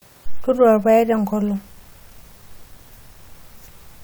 Toluaa irpaek te ngolong'.